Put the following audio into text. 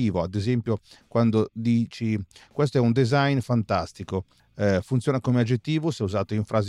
ad esempio quando dici questo è un design fantastico. Eh, funziona come aggettivo se usato in frasi